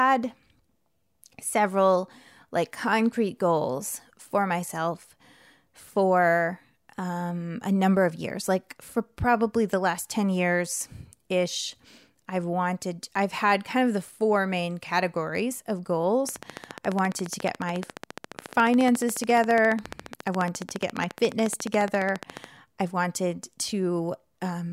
had several like concrete goals for myself for um, a number of years, like for probably the last 10 years ish. I've wanted, I've had kind of the four main categories of goals. I've wanted to get my finances together. I wanted to get my fitness together. I've wanted to um,